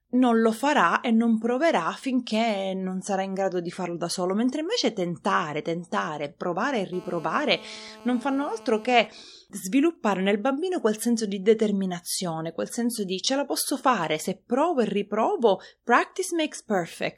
non lo farà e non proverà finché non sarà in grado di farlo da solo, mentre invece tentare, tentare, provare e riprovare non fanno altro che sviluppare nel bambino quel senso di determinazione, quel senso di ce la posso fare, se provo e riprovo, practice makes perfect,